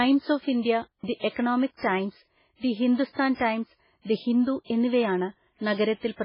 times of India, the Economic Times, the Hindustan Times, the Hindu എന്നിവയാണ് നഗരത്തിൽ